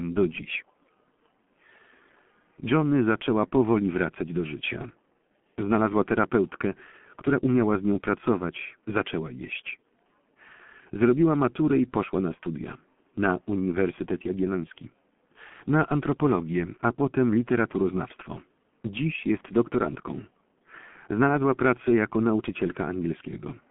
do dziś. Johnny zaczęła powoli wracać do życia. Znalazła terapeutkę, która umiała z nią pracować, zaczęła jeść. Zrobiła maturę i poszła na studia na Uniwersytet Jagielloński, na antropologię, a potem literaturoznawstwo. Dziś jest doktorantką. Znalazła pracę jako nauczycielka angielskiego,